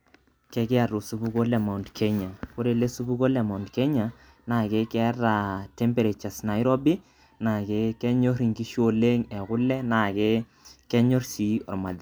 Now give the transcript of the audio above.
Kekiyata osupuko le Mount Kenya, ore ele supuko le Mount Kenya naa keeta temperatures nairobi naa kenyorr inkishu oleng' ekule naa ke kenyorr sii olmajani.